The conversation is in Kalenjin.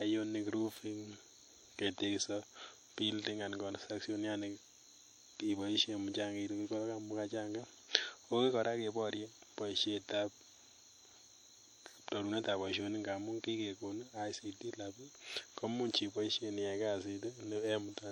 ironing roofing ketekso building anan construction kebaishen mchangek akoi koraa kebairen baishet ab sorunet ab baishoni bi kegon ICT lab komuch ibaishen keyaen kasit en mtandao